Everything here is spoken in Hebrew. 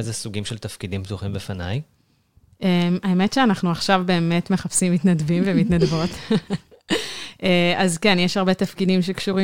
איזה סוגים של תפקידים פתוחים בפניי? Um, האמת שאנחנו עכשיו באמת מחפשים מתנדבים ומתנדבות. uh, אז כן, יש הרבה תפקידים שקשורים